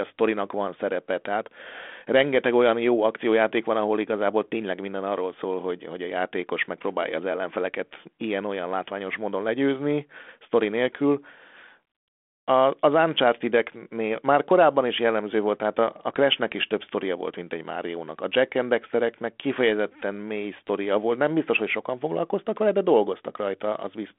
a sztorinak van szerepe. Tehát rengeteg olyan jó akciójáték van, ahol igazából tényleg minden arról szól, hogy, hogy a játékos megpróbálja az ellenfeleket ilyen-olyan látványos módon legyőzni, sztori nélkül, a, az uncharted már korábban is jellemző volt, tehát a, a Crash-nek is több sztoria volt, mint egy Máriónak. A Jack and Dextereknek kifejezetten mély sztoria volt. Nem biztos, hogy sokan foglalkoztak vele, de dolgoztak rajta, az biztos.